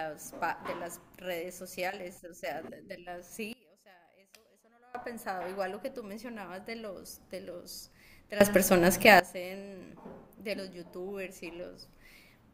las, pa- de las redes sociales, o sea, de, de las, sí, o sea, eso, eso no lo había pensado. Igual lo que tú mencionabas de los, de los, de las personas que hacen, de los youtubers y los